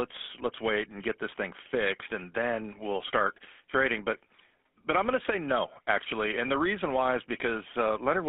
let's let's wait and get this thing fixed, and then we'll start trading. But but I'm going to say no, actually. And the reason why is because uh, Leonard